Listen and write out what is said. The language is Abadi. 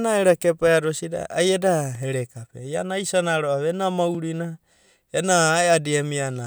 ena ere kapeada osidi a'anai eda ere kapea. Iana asiana ro'a ena maurina, ena ae'adi emia